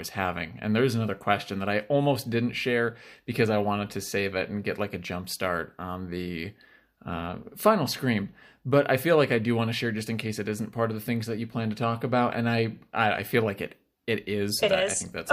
was having, and there's another question that I almost didn't share because I wanted to save it and get like a jump start on the uh, final scream. But I feel like I do want to share just in case it isn't part of the things that you plan to talk about, and I I, I feel like it it is. It is. I think that's